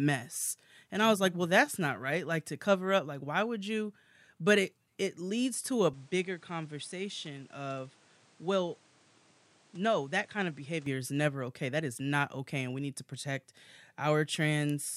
mess. And I was like, well, that's not right. Like to cover up, like, why would you? But it, it leads to a bigger conversation of, well, no, that kind of behavior is never okay. That is not okay. And we need to protect our trans